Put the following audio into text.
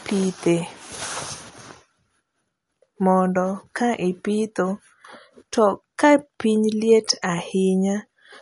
ipithe mondo ka ipitho to ka piny liet ahinya